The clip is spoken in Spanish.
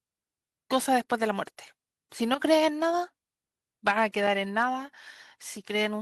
cosa después de la muerte. Si no crees en nada, vas a quedar en nada. Si crees en un